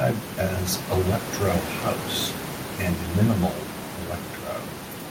as electro house and minimal electro.